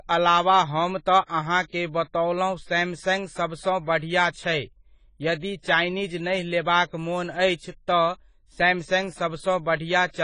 अलावा हम तऽ अहाँकेँ बतओलहुँ सैमसंग सबसँ बढ़िआँ छै, यदि चाइनीज़ नहि लेबाक मोन अछि तऽ सैमसंग सभसँ बढ़िआँ